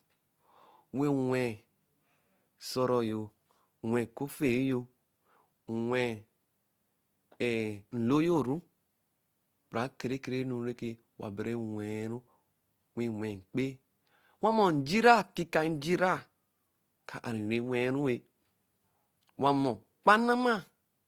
wɛ owɛ esɔru yo, owɛ okofe yo, owɛ err nlo yo ru bara ekere ekere enu nɛkɛ owa bɔru e-wenru wɛ ɛwen mkpikpe-e. Owamɔ njirakikai njira ka aru e-wenru-e. Owamɔ, kpa nama